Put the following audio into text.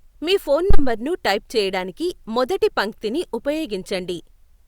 మీ phone నంబర్ను type చేయడానికి మొదటి పంక్తిని ఉపయోగించండి.